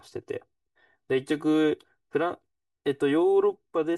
してて。で、結局、フラン、えっと、ヨーロッパで